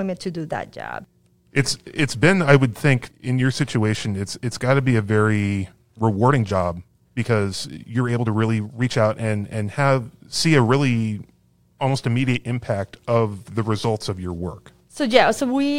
to do that job. It's it's been I would think in your situation it's it's got to be a very rewarding job because you're able to really reach out and and have see a really almost immediate impact of the results of your work. So yeah, so we